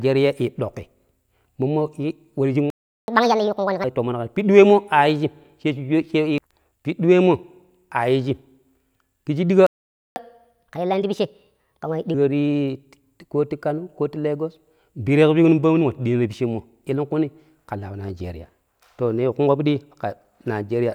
Najeeriya i dokki, mommo we shi kpang shi kongkon tomon ka te a yiijim kiji dika kera illani ti picce ken nwa yiiro dika koti kanu ko ti Lagos nbireeko piiko nong paamuni nwatti diina ti piccemmo elegkuni, ke laau Najeeriya to, ne kungko pidi Najeeriya